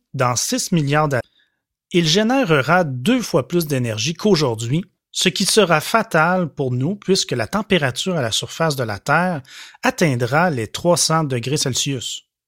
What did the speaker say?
dans 6 milliards il générera deux fois plus d'énergie qu'aujourd'hui, ce qui sera fatal pour nous puisque la température à la surface de la Terre atteindra les 300 degrés Celsius.